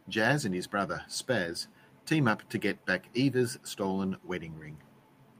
Jazz and his brother, Spaz, team up to get back Eva's stolen wedding ring.